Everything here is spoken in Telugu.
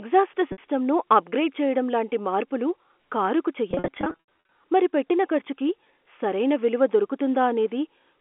ఎగ్జాస్ట్ సిస్టమ్ను అప్గ్రేడ్ చేయడం లాంటి మార్పులు కారుకు చేయవచ్చా? మరి పెట్టిన ఖర్చుకి సరైన విలువ దొరుకుతుందా అనేది